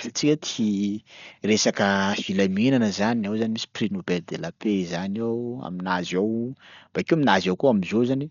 tsika tia resaka filaminana zany, ao zany misy prix nobel de la paix zany ao ao aminazy ao. Bakeo aminazy ao koa am'zao zany